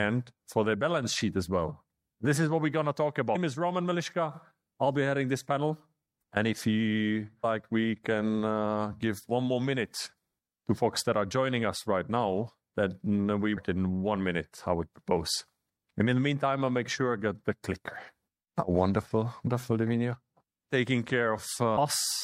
and for their balance sheet as well. This is what we're going to talk about. name is Roman Milishka. I'll be heading this panel. And if you like we can uh, give one more minute to folks that are joining us right now, that we in one minute, I would propose. And in the meantime, I'll make sure I get the clicker. Oh, wonderful, wonderful, Divino. Taking care of uh, us